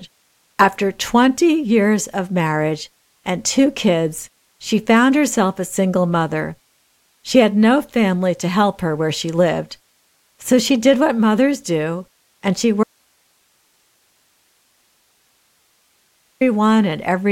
After 20 years of marriage and two kids, she found herself a single mother. She had no family to help her where she lived. So she did what mothers do, and she worked everyone and